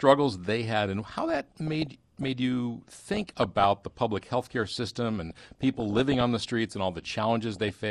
struggles they had and how that made made you think about the public healthcare system and people living on the streets and all the challenges they face